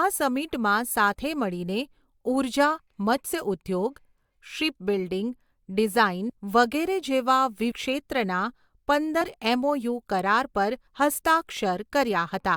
આ સમિટમાં સાથે મળીને ઊર્જા, મત્સ્યઉદ્યોગ, શિપ બિલ્ડિંગ, ડિઝાઇન વગેરે જેવા ક્ષેત્રના પંદર એમઓયુ કરાર પર હસ્તાક્ષર કર્યા હતા.